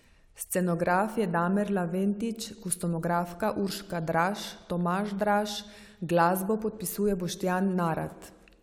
Scenograf je Damir Leventič, kostumografa Urška Draž in Tomaž Draž, glasbo podpisuje Boštjan Narat.